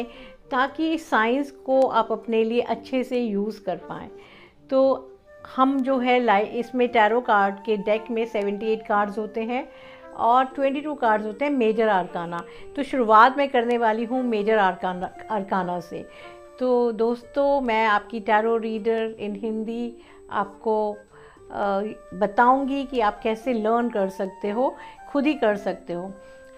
ताकि साइंस को आप अपने लिए अच्छे से यूज़ कर पाएँ तो हम जो है लाइ इसमें टैरो कार्ड के डेक में 78 कार्ड्स होते हैं और 22 कार्ड्स होते हैं मेजर आरकाना तो शुरुआत मैं करने वाली हूँ मेजर आरकाना आरकाना से तो दोस्तों मैं आपकी टैरो रीडर इन हिंदी आपको बताऊंगी कि आप कैसे लर्न कर सकते हो खुद ही कर सकते हो